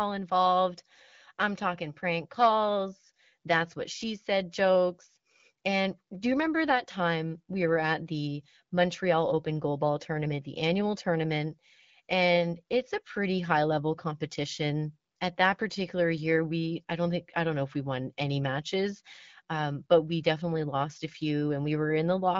involved, I'm talking prank calls, that's what she said jokes and do you remember that time we were at the Montreal Open Goalball Tournament, the annual tournament? And it's a pretty high level competition. At that particular year, we, I don't think, I don't know if we won any matches, um, but we definitely lost a few. And we were in the